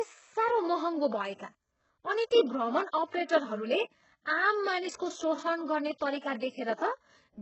साह्रो महङ्गो भएका अनि ती भ्रमण अपरेटरहरूले आम मानिसको शोषण गर्ने तरिका देखेर त